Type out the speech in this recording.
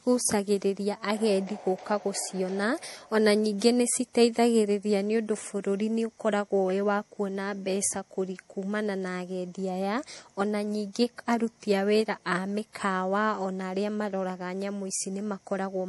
cigucagĩrĩria agendi gũka gũciona, ona ningĩ nĩ citeithagĩrĩria nĩ ũndũ bũrũri nĩ ũkoragwo wĩ wa kuona mbeca kũrĩ kumana na agendi aya, ona ningĩ aruti a wĩra a mĩkawa ona arĩa maroraga nyamũ ici nĩ makoragwo